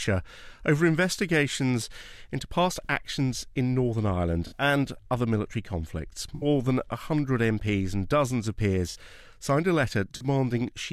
pressure over investigations into past actions in Northern Ireland and other military conflicts. More than 100 MPs and dozens of peers signed a letter demanding she